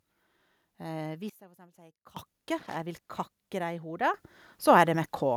Hvis jeg for eksempel sier kakke, Jeg vil kakke deg i hodet, så er det med k.